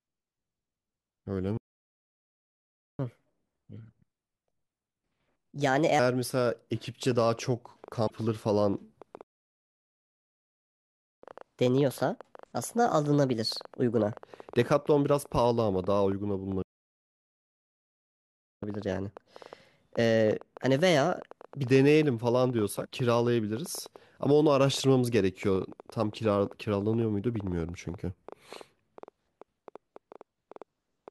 Öyle mi? Yani eğer mesela ekipçe daha çok kamp yapılır falan deniyorsa aslında alınabilir uyguna. Decathlon biraz pahalı ama daha uyguna bulunabilir yani. Ee, hani veya bir deneyelim falan diyorsak kiralayabiliriz. Ama onu araştırmamız gerekiyor. Tam kira, kiralanıyor muydu bilmiyorum çünkü. Tamam.